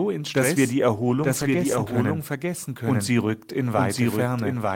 in Stress, dass wir die Erholung vergessen können, und sie rückt in weite Ferne.